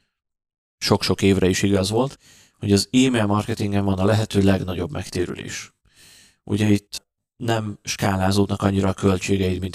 sok-sok évre is igaz volt, hogy az e-mail marketingen van a lehető legnagyobb megtérülés. Ugye itt nem skálázódnak annyira a költségeid, mint